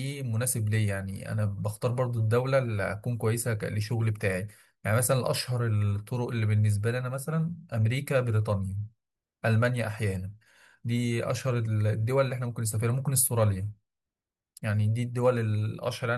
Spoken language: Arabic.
مناسب ليا يعني انا بختار برضو الدوله اللي اكون كويسه ك- للشغل بتاعي يعني مثلا اشهر الطرق اللي بالنسبه لي انا مثلا امريكا بريطانيا المانيا احيانا دي اشهر ال- الدول اللي احنا ممكن نسافرها ممكن استراليا يعني دي الدول الاشهر يعني